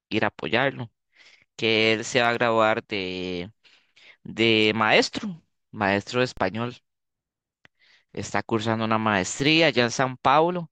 a ir a apoyarlo, que él se va a graduar de, de maestro, maestro de español. Está cursando una maestría allá en Sao Paulo.